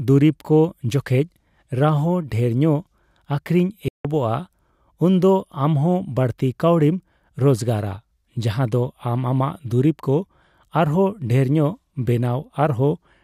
ᱫᱩᱨᱤᱵᱽ ᱠᱚ ᱡᱚᱠᱷᱮᱡ ᱨᱟᱦᱚᱸ ᱰᱷᱮᱨ ᱧᱚᱜ ᱟᱹᱠᱷᱨᱤᱧ ᱮᱦᱚᱵᱚᱜᱼᱟ, ᱩᱱᱫᱚ ᱟᱢ ᱦᱚᱸ ᱵᱟᱲᱛᱤ ᱠᱟᱣᱰᱤᱢ ᱨᱚᱡᱠᱟᱨᱟ, ᱡᱟᱦᱟᱫᱚ ᱟᱢ ᱟᱢᱟᱜ ᱫᱩᱨᱤᱵᱽ ᱠᱚ ᱟᱨᱦᱚᱸ ᱰᱷᱮᱨᱧᱚᱜ ᱵᱮᱱᱟᱣ ᱟᱨᱦᱚᱸ